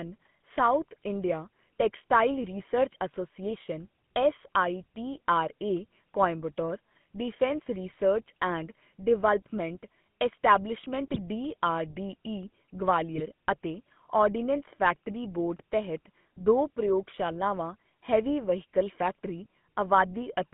south India textile research association S I T R A, Coimbatore, defence research and development establishment D R D E, Gwalior ਅਤੇ ordnance factory board ਤਹਿਤ ਦੋ ਪ੍ਰਯੋਗਸ਼ਲਾਵਾਂ heavy vehicle factory, Avadi